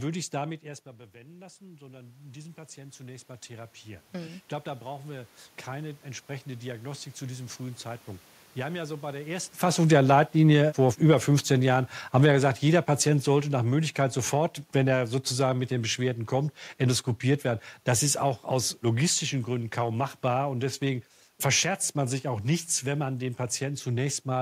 würde ich es damit erstmal bewenden lassen, sondern diesen Patienten zunächst mal therapieren. Mhm. Ich glaube, da brauchen wir keine entsprechende Diagnostik zu diesem frühen Zeitpunkt. Wir haben ja so bei der ersten Fassung der Leitlinie vor über 15 Jahren, haben wir ja gesagt, jeder Patient sollte nach Möglichkeit sofort, wenn er sozusagen mit den Beschwerden kommt, endoskopiert werden. Das ist auch aus logistischen Gründen kaum machbar und deswegen verscherzt man sich auch nichts, wenn man den Patienten zunächst mal